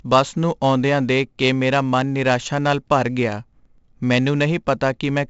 ਬੱਸ ਨੂੰ ਆਉਂਦਿਆਂ ਦੇਖ ਕੇ ਮੇਰਾ ਮਨ ਨਿਰਾਸ਼ਾ ਨਾਲ ਭਰ ਗਿਆ। ਮੈਨੂੰ ਨਹੀਂ ਪਤਾ ਕਿ ਮੈਂ